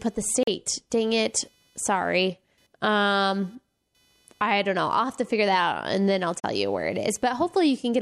put the state. Dang it. Sorry. Um, I don't know. I'll have to figure that out and then I'll tell you where it is. But hopefully, you can get